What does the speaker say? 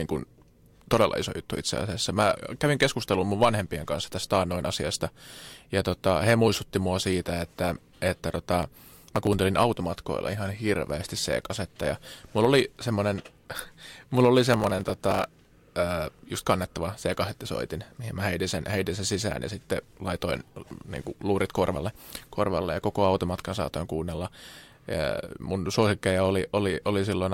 niin kuin todella iso juttu itse asiassa. Mä kävin keskustelun mun vanhempien kanssa tästä noin asiasta ja tota, he muistutti mua siitä, että, että tota, mä kuuntelin automatkoilla ihan hirveästi C-kasetteja. Mulla oli semmoinen, mulla oli semmoinen tota, just kannettava c soitin, mihin mä heidin sen, heidin sen sisään ja sitten laitoin niin kuin, luurit korvalle, korvalle ja koko automatkan saatoin kuunnella mun suosikkeja oli, oli, oli silloin